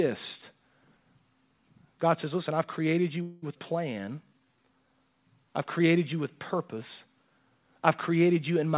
exist. God says, Listen, I've created you with plan, I've created you with purpose, I've created you in